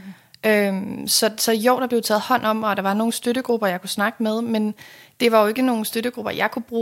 Øhm, så, så jo, der blev taget hånd om, og der var nogle støttegrupper, jeg kunne snakke med, men det var jo ikke nogle støttegrupper, jeg kunne